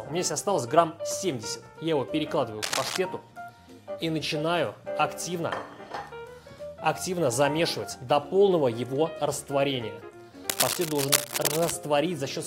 У меня здесь осталось грамм 70. Я его перекладываю к паштету и начинаю активно, активно замешивать до полного его растворения. Паштет должен растворить за счет